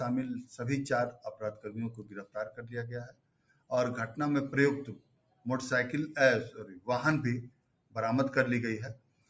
शामिल सभी चार अपराध कर्मियों को गिरफ्तार कर लिया गया है और घटना में प्रयुक्त मोटरसाइकिल सॉरी वाहन भी बरामद कर ली गई है